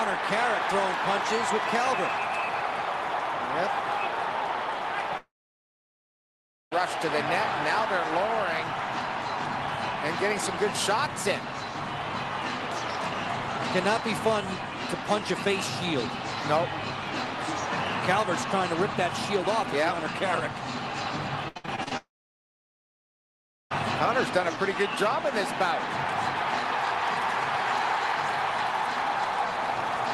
Connor Carrick throwing punches with Calvert. Yep. rush to the net. Now they're lowering and getting some good shots in. Cannot be fun to punch a face shield. Nope. Calvert's trying to rip that shield off of yep. Connor Carrick. Connor's done a pretty good job in this bout.